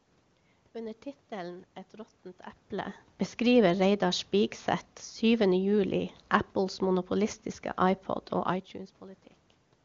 Under tittelen "Et råttent eple" beskriver Reidar Spigseth 7. juli Apples monopolistiske iPod- og iTunes-politikk.